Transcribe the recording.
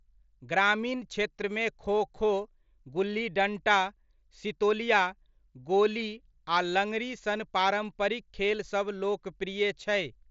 ग्रामीण क्षेत्रमे खो खो, गुल्ली डण्टा, सितोलिया, गोली आ लंगड़ी सन पारम्परिक खेलसभ लोकप्रिय छै।